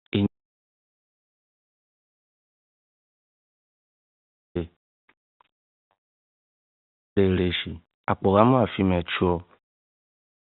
enyn ré ereshi akpuga a' mu a'fe nne-chwo.